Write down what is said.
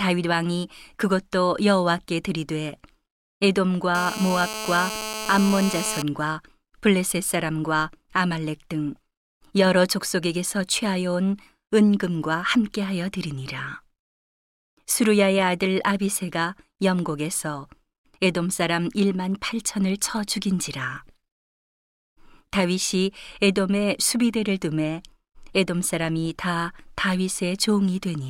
다윗 왕이 그것도 여호와께 드리되 에돔과 모압과 암몬 자손과 블레셋 사람과 아말렉 등 여러 족속에게서 취하여 온 은금과 함께하여 드리니라. 수루야의 아들 아비세가 염곡에서 에돔 사람 1만 8천을 쳐 죽인지라. 다윗이 에돔의 수비대를 둠에 에돔 사람이 다 다윗의 종이